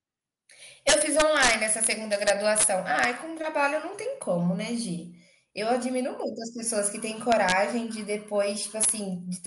Eu fiz online essa segunda graduação. Ah, e com trabalho não tem como, né, Gi? Eu admiro muito as pessoas que têm coragem de depois, tipo assim, de